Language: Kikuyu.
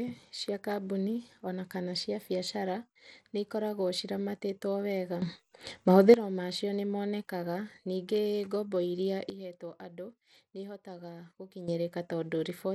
cia kambuni o na kana cia biacara nĩ ikoragwo ciramatĩtwo wega. Mahũthĩro macio nĩ manekaga, ningĩ ngombo iria ihetwo andũ nĩ ihotaga gũkinyĩrĩka tondũ riboti